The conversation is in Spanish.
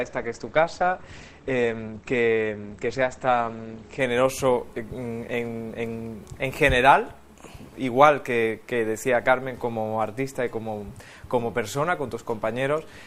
esta que es tu casa, eh, que, seas tan generoso en, en general igual que, decía Carmen como artista y como, persona, con tus compañeros